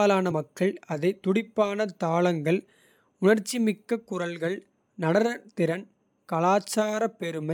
மக்கள் அதை துடிப்பான தாளங்கள். உணர்ச்சிமிக்க குரல்கள் நடனத்திறன் கலாச்சார பெருமை.